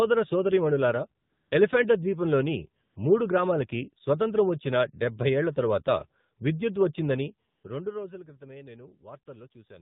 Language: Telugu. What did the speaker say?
సోదరసోదరీమణూలారా, ఎలిఫెంటా ద్వీపంలోని మూడు గ్రామాలకి స్వతంత్రం వచ్చిన డెభ్భై ఏళ్ల తరువాత విద్యుత్తు వచ్చిందని రెండు రోజుల క్రితమే నేను వార్తల్లో చూశాను.